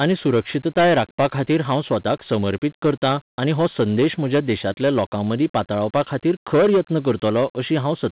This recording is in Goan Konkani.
आनी सुरक्षीतताय राखपाखातीर हांव स्वताक समर्पित करतां आनी हो संदेश म्हज्या देशांतल्या लोकांमदीं पातळावपाखातीर खर यत्न करतलों अशी हांव